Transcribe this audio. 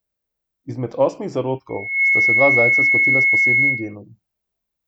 Izmed osmih zarodkov sta se dva zajca skotila s posebnim genom.